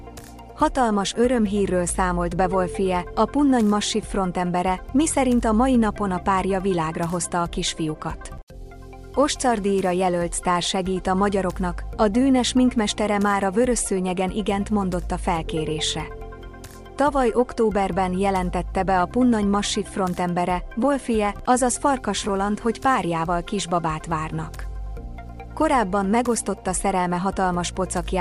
Hatalmas örömhírről számolt be Wolfie, a Punnany Massif frontembere, miszerint a mai napon a párja világra hozta a kisfiukat. Oscar-díjra jelölt sztár segít a magyaroknak, a dűnes minkmestere már a vörös szőnyegen igent mondott a felkérésre. Tavaly októberben jelentette be a Punnany Massif frontembere, Wolfie, azaz Farkas Roland, hogy párjával kisbabát várnak korábban megosztotta szerelme hatalmas pocakját,